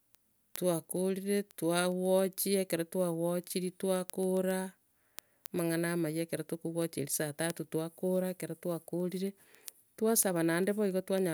twakorire, twawochia, ekero twawochirie, twakoora, amang'ana amaya ekero tokowocheri saa tatu, twakoora, ekero twakoorire, twasaba naende bo igo twanyara